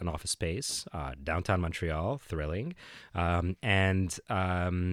an office space, uh, downtown Montreal, thrilling, um, and um,